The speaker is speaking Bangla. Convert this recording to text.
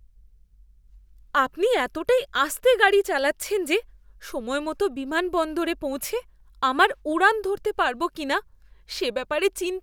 আপনি এতটাই আস্তে গাড়ি চালাচ্ছেন যে সময়মতো বিমানবন্দরে পৌঁছে আমার উড়ান ধরতে পারবো কিনা সে ব্যাপারে চিন্তা